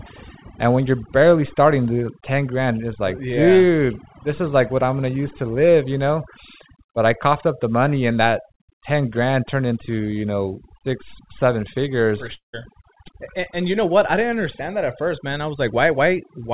and when you're barely starting, the 10 grand is like, yeah. dude, this is like what I'm gonna use to live, you know? But I coughed up the money and that 10 grand turned into, you know, six, seven figures. For sure. And, and, you know what? I didn't understand that at first, man. I was like, why, why, why